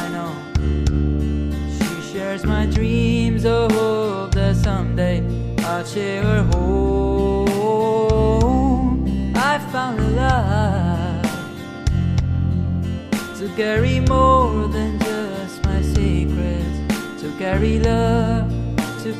I know. She shares my dreams, of oh, hope that someday I'll share her home. I found a love to carry more than just my secrets, to carry love, to